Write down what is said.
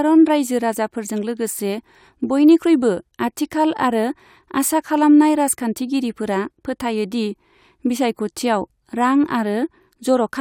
रायजो राजाफोरजों लोगोसे बयनिख्रुइबो आथिखाल आरो आसा खालामनाय राजखान्थिगिरिफोरा फोथायो दि बिसायख'थियाव रां आरो जर'खा